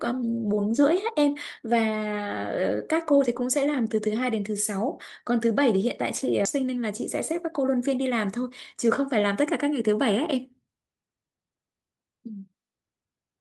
um, 4 rưỡi hết em và ờ, các cô thì cũng sẽ làm từ thứ hai đến thứ sáu còn thứ bảy thì hiện tại chị ờ, sinh nên là chị sẽ xếp các cô luân phiên đi làm thôi chứ không phải làm tất cả các ngày thứ bảy á em